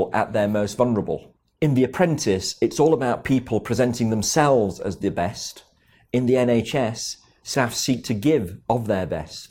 at their most vulnerable. In The Apprentice, it's all about people presenting themselves as the best. In the NHS, staff seek to give of their best.